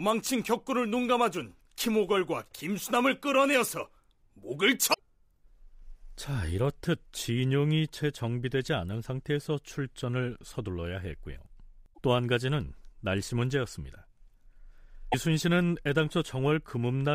도망친 격구를 눈감아준 김호걸과 김수남을 끌어내어서 목을 쳐라! 자, 이렇듯 진용이 채 정비되지 않은 상태에서 출전을 서둘러야 했고요. 또 한 가지는 날씨 문제였습니다. 이순신은 애당초 정월 금음날을